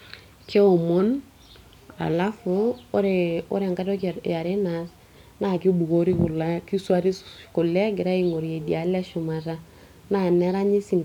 keomon alafu ore enkae toki iare naas naa kibukori kule, kisuari kule egirae aing'orie idialo eshumata naa neranyi